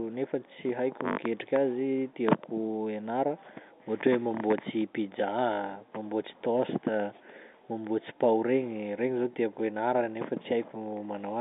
nefa tsy haiko miketrika azy tiako hianara, ohatry hoe mamboatsy pizza, mamboatsy toast a, mamboatsy pao regny, regny zao tiako hianaragna nefa tsy haiko manao